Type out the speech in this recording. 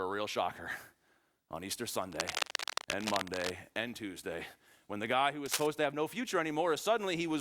a real shocker on Easter Sunday and Monday and Tuesday when the guy who was supposed to have no future anymore is suddenly he was